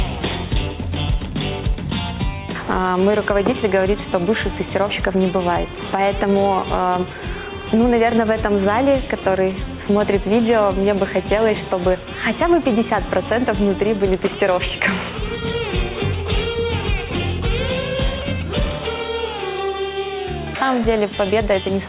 А, мой руководитель говорит, что бывших тестировщиков не бывает. Поэтому а, ну, наверное, в этом зале, который смотрит видео, мне бы хотелось, чтобы хотя бы 50% внутри были тестировщиком. На самом деле победа – это не